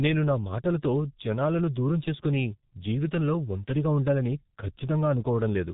నేను నా మాటలతో జనాలను దూరం చేసుకొని జీవితంలో ఒంటరిగా ఉండాలని ఖచ్చితంగా అనుకోవడం లేదు.